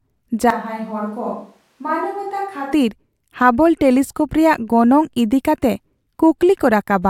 ᱡᱟᱦᱟᱸᱭ ᱦᱚᱲ ᱠᱚ ᱢᱟᱱᱚᱵᱚᱛᱟ ᱠᱷᱟᱹᱛᱤᱨ ᱦᱟᱵᱚᱞ ᱴᱮᱞᱤᱥᱠᱳᱯ ᱨᱮᱭᱟᱜ ᱜᱚᱱᱚᱝ ᱤᱫᱤ ᱠᱟᱛᱮ ᱠᱩᱠᱞᱤ ᱠᱚ ᱨᱟᱠᱟᱵᱟ